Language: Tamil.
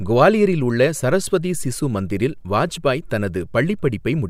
குவாலியரில் உள்ள சரஸ்வதி சிசு மந்திரில் வாஜ்பாய் தனது பள்ளிப்படிப்பை